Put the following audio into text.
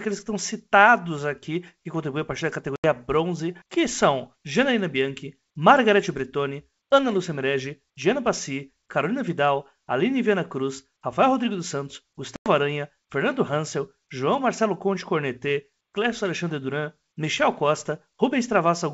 aqueles que estão citados aqui, que contribuem a partir da categoria bronze, que são Janaína Bianchi, Margarete Bretoni, Ana Lúcia Merege, Diana Passi, Carolina Vidal, Aline Viana Cruz, Rafael Rodrigo dos Santos, Gustavo Aranha, Fernando Hansel, João Marcelo Conde Cornetê, Clécio Alexandre Duran, Michel Costa, Rubens Travassa